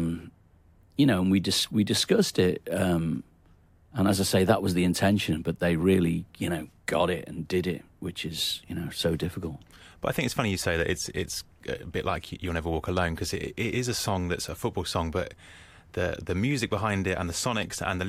you know, and we we discussed it. Um, and as I say, that was the intention, but they really, you know, got it and did it, which is, you know, so difficult. But I think it's funny you say that it's it's a bit like "You'll Never Walk Alone" because it, it is a song that's a football song, but the the music behind it and the sonics and the